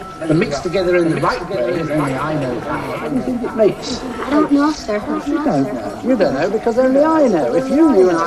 The mixed together in the right way I know. How do you think it makes? I don't know, sir. You don't know. You don't know because only I know. If you knew and I